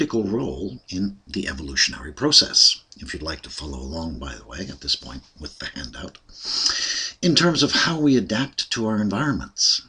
role in the evolutionary process, if you'd like to follow along, by the way, at this point with the handout, in terms of how we adapt to our environments.